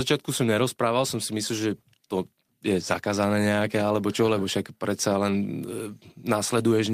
začiatku som nerozprával, som si myslel, že to je zakázané nejaké, alebo čo, lebo však predsa len e, následuješ